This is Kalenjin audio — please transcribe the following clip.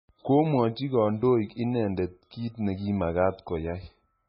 Komwochi kandoik inendet kit ne kimakat koyai